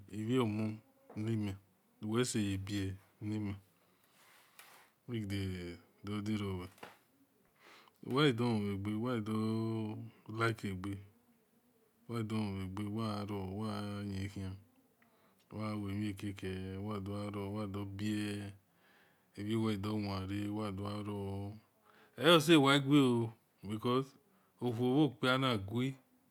emhonmo nuwe seye bie nime wa do like egbe wa do lomhel ghe wa do bie wa do gha ive mie keke ibhiuwe ghi dor wanre wa dorghar ro eyose wa gui oo because okhuo bho kpia na gui